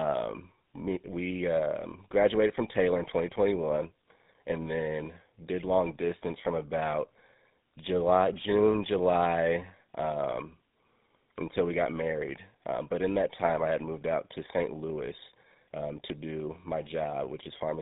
um, me, we um, graduated from Taylor in 2021 and then did long distance from about July, June, July um, until we got married. Um, but in that time, I had moved out to St. Louis um, to do my job, which is